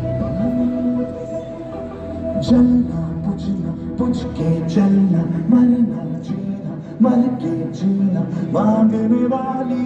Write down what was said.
जलना बुझना बुझ के चलना मरना जीना मर के जीना मांगने वाली